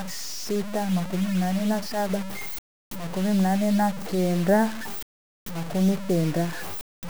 sita. Makumi mnane na saba. Makumi mnane na kenda. Makumikenda